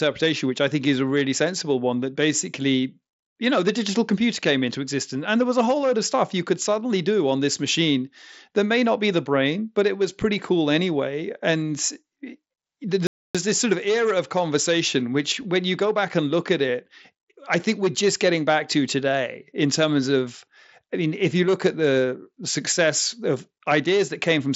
interpretation, which I think is a really sensible one. That basically you know, the digital computer came into existence and there was a whole load of stuff you could suddenly do on this machine that may not be the brain, but it was pretty cool anyway. And there's this sort of era of conversation, which when you go back and look at it, I think we're just getting back to today in terms of. I mean, if you look at the success of ideas that came from